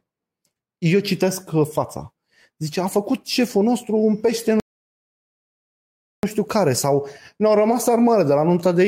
eu citesc uh, fața. Zice, a făcut șeful nostru un pește nu știu care sau ne-au rămas armare de la nunta de